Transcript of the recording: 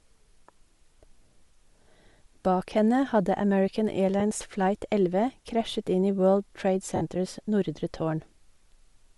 Bak henne hadde American Airlines Flight 11 krasjet inn i World Trade Centers nordre tårn.